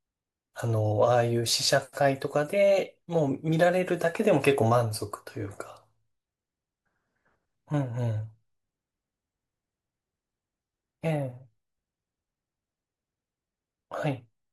あの、ああいう試写会とかでもう見られるだけでも結構満足というか。うんうん。ええ。はい。